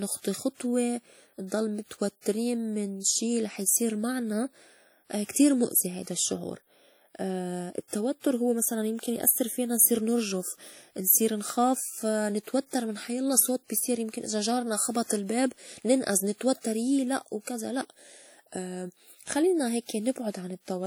نخطي خطوى، نضل متوترين من شي لح يصير معنا كتير مُأزي هيدا الشّعور. التوتّر هوّ مسلاً يمكن يأسّر فينا صير نرجُف، نصير نخاف نتوتّر من حيلّا صوت بي صير يمكن إزا جارنا خبط الباب ننئز نتوتّر يي لأ وكزا لأ خلّينا هيك نبعُد عن التوتّر